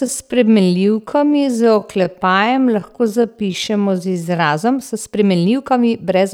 s spremenljivkami z oklepajem lahko zapišemo z izrazom s spremenljivkami brez